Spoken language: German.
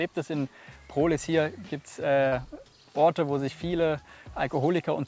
erlebe das in Proles hier, gibt es äh, Orte, wo sich viele Alkoholiker und